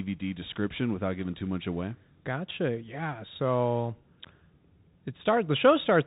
DVD description without giving too much away? Gotcha. Yeah. So it starts. The show starts